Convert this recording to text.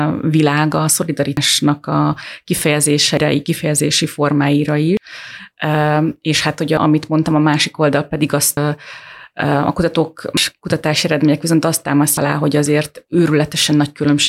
világa a szolidaritásnak a kifejezéseire, kifejezési formáira is. És hát, hogy a, amit mondtam, a másik oldal pedig azt a kutatók más kutatási eredmények viszont azt támasztják alá, hogy azért őrületesen nagy különbség